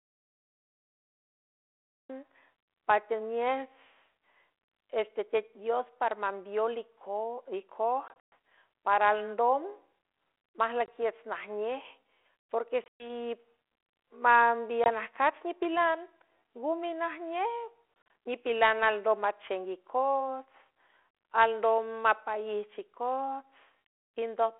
patanejts es tetec dios para mambiol icorts para alndom majlüiquiüts najnej porque si mambianajcats nipilan nguminajnej nipilan alndom machieng icoots alndom mapaijch icoots yndoj